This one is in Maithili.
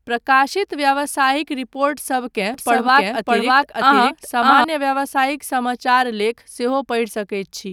प्रकाशित व्यावसायिक रिपोर्टसबकेँ पढ़बाक अतिरिक्त, अहाँ सामान्य व्यावसायिक समाचार लेख सेहो पढ़ि सकैत छी।